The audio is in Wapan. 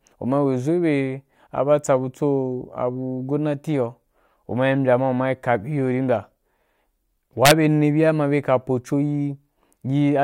uma wezo gibe aba tsa butso gonnati howa, uma mbya uma’i ka giyo uri mbya wa bye nebi ya ma byeka pocho yi a